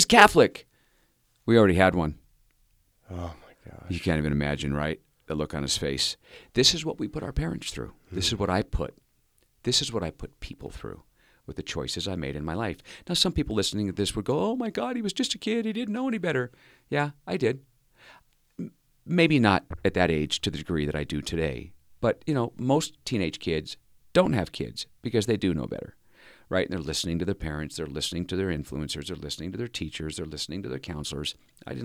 Catholic. We already had one. Oh my gosh! You can't even imagine, right? The look on his face. This is what we put our parents through. This is what I put. This is what I put people through with the choices I made in my life. Now, some people listening to this would go, Oh my God, he was just a kid. He didn't know any better. Yeah, I did. Maybe not at that age to the degree that I do today. But, you know, most teenage kids don't have kids because they do know better, right? And they're listening to their parents, they're listening to their influencers, they're listening to their teachers, they're listening to their counselors. I didn't